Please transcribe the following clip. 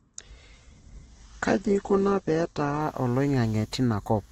Kajiikuna petaa oloingange tinakop?